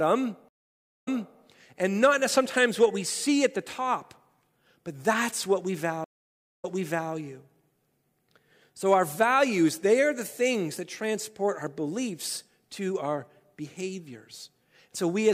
bottom, and not sometimes what we see at the top, but that's what we value. So, our values, they are the things that transport our beliefs to our behaviors. So, we